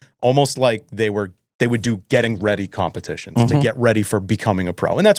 almost like they were they would do getting ready competitions mm-hmm. to get ready for becoming a pro, and that's